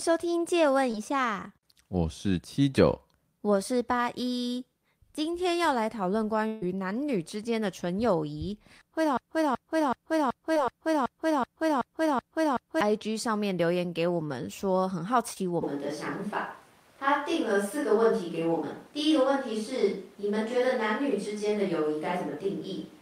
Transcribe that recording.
收听，借问一下，我是七九，我是八一，今天要来讨论关于男女之间的纯友谊。会讨IG 上面留言给我们，说很好奇我们的想法。他定了四个问题给我们，第一个问题是你们觉得男女之间的友谊该怎么定义？